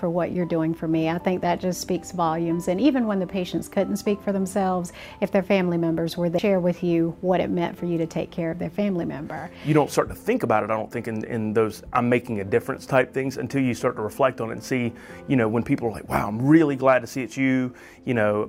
for what you're doing for me. I think that just speaks volumes. And even when the patients couldn't speak for themselves, if their family members were share with you what it meant for you to take care of their family member. You don't start to think about it, I don't think, in, in those I'm making a difference type things until you start to reflect on it and see, you know, when people are like, wow, I'm really glad to see it's you. You know,